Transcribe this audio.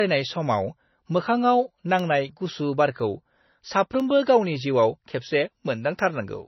सालायनाय समाव मोखांआव नांनाय गुसु बारखौ साफ्रोमबो गावनि जिउआव खेबसे मोन्दांथारनांगौ।